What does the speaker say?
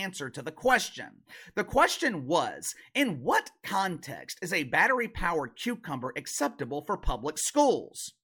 answer to the question. The question was In what context is a battery powered cucumber acceptable for public schools?